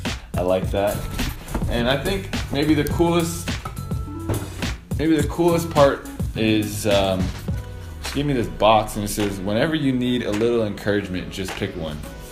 I like that. And I think maybe the coolest, maybe the coolest part is um, gave me this box and it says, whenever you need a little encouragement, just pick one.